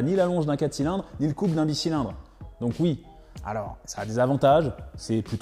ni l'allonge d'un 4 cylindres, ni le couple d'un bicylindre. Donc oui, alors ça a des avantages, c'est plutôt